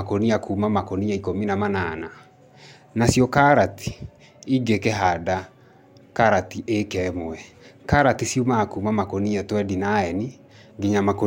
makũnia kuuma makunia ikũmi na manana. Nacio karati, ingĩkĩhanda karati ĩka ĩmwe, karati ciumaga kuuma makũnia twenty nine nginya